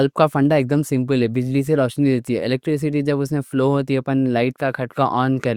بلب کا فنڈا اکدم سمپل ہے۔ بجلی سے روشنی دیتی ہے۔ الیکٹریسٹی جب اس میں فلو ہوتی، اپن لائٹ کا کھٹکا آن کرے